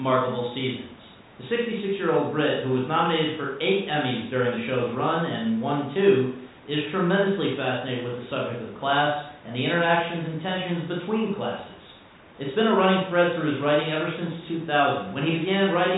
remarkable seasons. The 66 year old Brit, who was nominated for eight Emmys during the show's run and won two, is tremendously fascinated with the subject of class and the interactions and tensions between classes. It's been a running thread through his writing ever since 2000, when he began writing